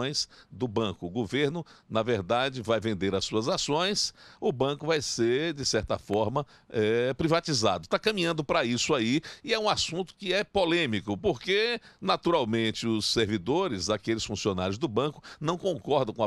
do banco. O governo, na verdade, vai vender as suas ações, o banco vai ser ser, de certa forma, é, privatizado. Está caminhando para isso aí e é um assunto que é polêmico, porque, naturalmente, os servidores, aqueles funcionários do banco, não concordam com a